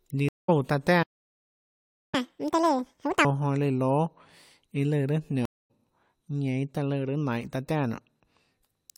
lùã roúã taã tiánã mønâ tøhê lùã juhà touã jonã lùã lóâ iâ lù raâ jniónhå ñanã iâ taã lùã raâ nainhå taã tiánã